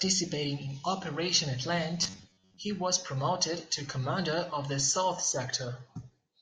participating in Operation Atlante, he was promoted to Commander of the South Sector.